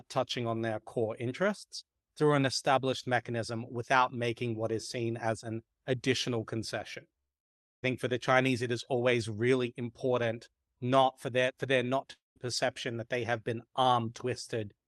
touching on their core interests through an established mechanism without making what is seen as an additional concession. think for the Chinese, it is always really important not for there for there not to perception that they have been arm twisted